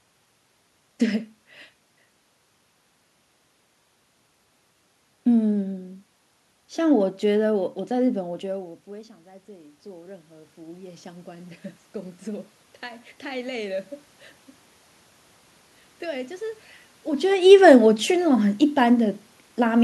嗯。像我觉得我我在日本，我觉得我不会想在这里做任何服务业相关的 工作，太太累了。对，就是我觉得，even 我去那种很一般的拉